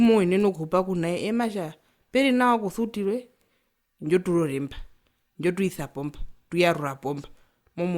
ngumoenene kuhupa punaye eye matja peri nawa kosutirwe indjo turore mba indjo twisapo mba tuyarurapo mba momunu